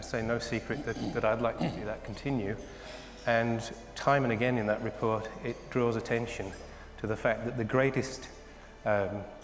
say no secret that, that I'd like to see that continue. And time and again in that report, it draws attention to the fact that the greatest um,